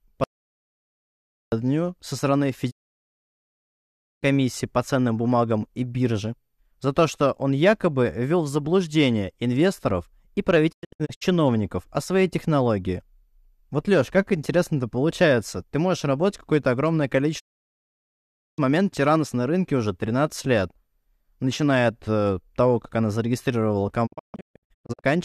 расследованию со стороны Федеральной комиссии по ценным бумагам и бирже за то, что он якобы ввел в заблуждение инвесторов и правительственных чиновников о своей технологии. Вот, Леш, как интересно это получается. Ты можешь работать какое-то огромное количество момент Тиранос на рынке уже 13 лет. Начиная от э, того, как она зарегистрировала компанию,